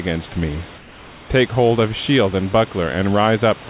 against me. Take hold of shield and buckler, and rise up for